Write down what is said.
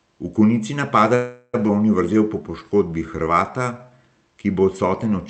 V konici napada bo zapolnil vrzel po poškodbi Hrvata , ki bo odsoten od